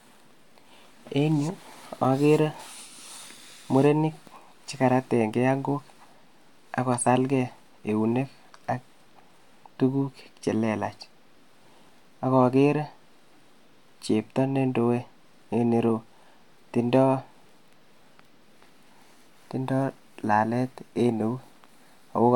En yuu okere murenik chekaraten gee ankok ak kasal gee eunek ak tukuk chelelach, ak okere chepto nendoe en ireyuu tindo lalet en eut